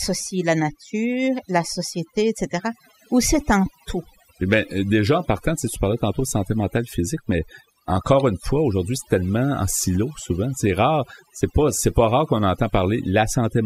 associe la nature, la société, etc., ou c'est un tout. Eh bien, euh, déjà, en partant, tu, tu parlais tantôt de santé mentale physique, mais encore une fois, aujourd'hui, c'est tellement en silo souvent. C'est rare, c'est pas, c'est pas rare qu'on entend parler la santé